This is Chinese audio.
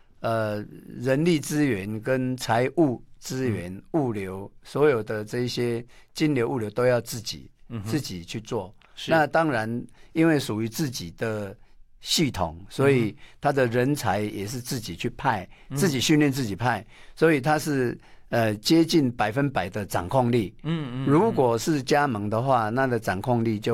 呃，人力资源跟财务。资源、物流，所有的这些金流、物流都要自己自己去做。那当然，因为属于自己的系统，所以他的人才也是自己去派，自己训练自己派，所以他是呃接近百分百的掌控力。嗯嗯，如果是加盟的话，那的掌控力就